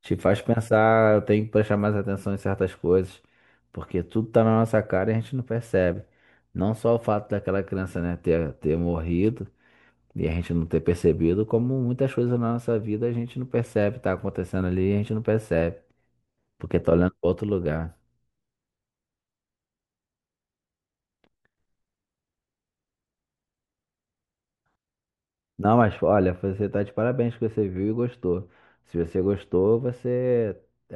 Te faz pensar, eu tenho que prestar mais atenção em certas coisas, porque tudo tá na nossa cara e a gente não percebe. Não só o fato daquela criança, né, ter, ter morrido e a gente não ter percebido, como muitas coisas na nossa vida a gente não percebe, tá acontecendo ali e a gente não percebe, porque tá olhando pra outro lugar. Não, mas olha, você tá de parabéns que você viu e gostou. Se você gostou, você é